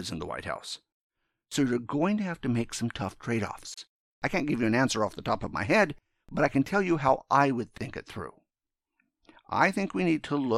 is in the White House. So you're going to have to make some tough trade offs. I can't give you an answer off the top of my head, but I can tell you how I would think it through. I think we need to